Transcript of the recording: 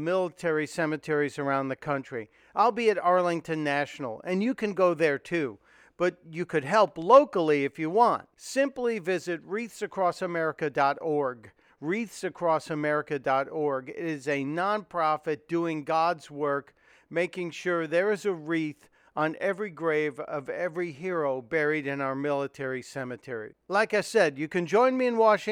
military cemeteries around the country. I'll be at Arlington National, and you can go there too but you could help locally if you want. Simply visit wreathsacrossamerica.org. Wreathsacrossamerica.org it is a nonprofit doing God's work, making sure there is a wreath on every grave of every hero buried in our military cemetery. Like I said, you can join me in Washington